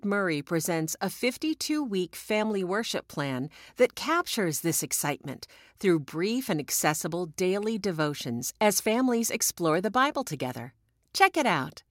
Murray presents a 52 week family worship plan that captures this excitement through brief and accessible daily devotions as families explore the Bible together. Check it out